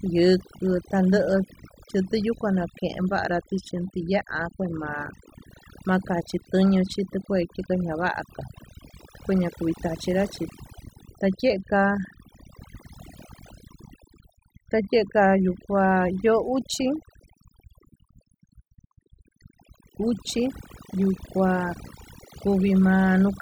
yuku tando chutu yandan ken ivanra chinti tiyaka ma'a kachi tuñu chitukua chikaña vaka kuña kuchatinra chí tayeka tayeka yuu kua yo'ó uchi uchi yuu kuá kuvimanu yuka